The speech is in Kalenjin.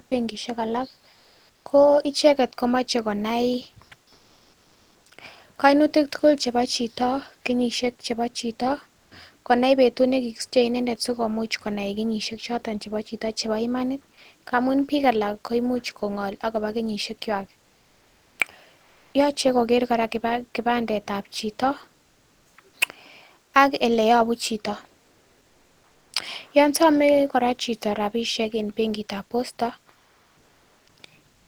benkisiek alak ko icheket komoche konai koinutik tugul chebo chito konai betut nekikisiche inendet sikomuch konai kenyisiek choton chebo chito chebo imanit amun biik alak koimuch kongol akobo kenyisiek kwak. Yoche koker kora kipandet ab chito ak eleyobu chito yon some kora chito rapisiek en benkit ab Posta